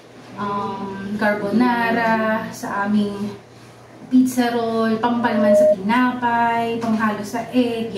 um, carbonara, sa aming pizza roll, pampalman sa tinapay, panghalo sa egg,